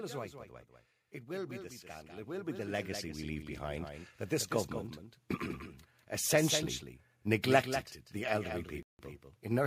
Magella's right, by the way. It will be the scandal, it will be the legacy we leave behind that this government essentially neglected the elderly people in